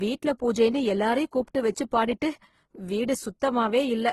வீட்ல பூஜைன்னு எல்லாரையும் கூப்ட்டு வெச்சு, பாடிட்டு... வீடு சுத்தமாவே இல்ல..